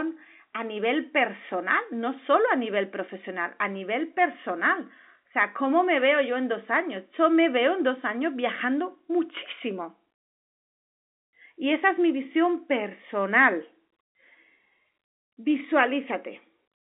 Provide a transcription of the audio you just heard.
a nivel personal, no solo a nivel profesional, a nivel personal. O sea, ¿cómo me veo yo en dos años? Yo me veo en dos años viajando muchísimo. Y esa es mi visión personal. Visualízate.